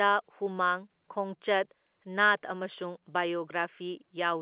ꯍꯨꯃꯥꯡ, ꯈꯣꯡꯆꯠ, ꯅꯥꯠ ꯑꯃꯁꯨꯡ ꯕꯥꯏꯑꯣꯒ꯭ꯔꯥꯐꯤ ꯌꯥꯎꯔꯤ꯫